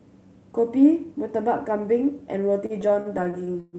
kopi Murtabak Kambing and Roti John Daging